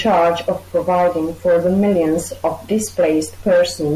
charge of providing for the millions of displaced persons